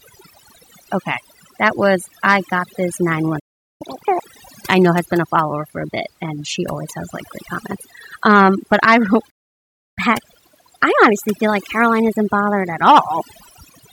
Okay, that was I got this 913, who I know has been a follower for a bit, and she always has like great comments. Um, but I wrote back, I honestly feel like Caroline isn't bothered at all